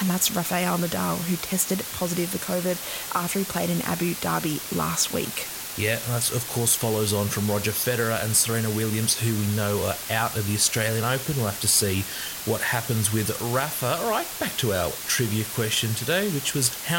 and that's Rafael Nadal, who tested positive for COVID after he played in Abu Dhabi last week. Yeah, that of course follows on from Roger Federer and Serena Williams, who we know are out of the Australian Open. We'll have to see what happens with Rafa. All right, back to our trivia question today, which was how